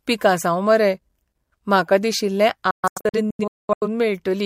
पिकासांव मरे. म्हाका दिशिल्लें आज तरी निवळ करून मेळटली.